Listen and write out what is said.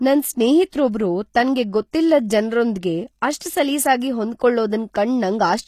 ನನ್ ಸ್ನೇಹಿತರೊಬ್ರು ತನ್ಗೆ ಗೊತ್ತಿಲ್ಲದ್ ಜನರೊಂದ್ಗೆ ಅಷ್ಟ್ ಸಲೀಸಾಗಿ ಹೊಂದಿಕೊಳ್ಳೋದನ್ ಕಂಡ್ ನಂಗ್